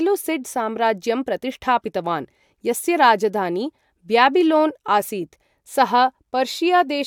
सेलूसिड् साम्राज्यं प्रतिष्ठापितवान्, यस्य राजधानी ब्याबिलोन् आसीत्, सः पर्षिया